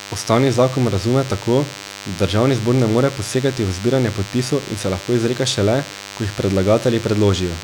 Ustavni zakon razume tako, da državni zbor ne more posegati v zbiranje podpisov in se lahko izreka šele, ko jih predlagatelji predložijo.